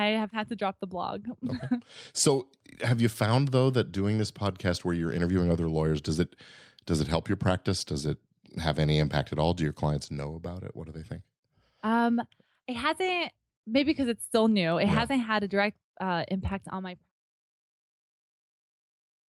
have had to drop the blog. okay. So have you found though that doing this podcast where you're interviewing other lawyers, does it does it help your practice? Does it have any impact at all? Do your clients know about it? What do they think? Um, it hasn't maybe because it's still new. It yeah. hasn't had a direct uh, impact on my practice in mm-hmm. terms of clients actually